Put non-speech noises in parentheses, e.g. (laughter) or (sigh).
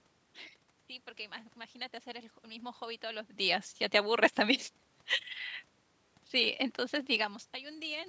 sí, porque ima- imagínate hacer el, jo- el mismo hobby todos los días, ya te aburres también. (laughs) Sí, entonces digamos, hay un día en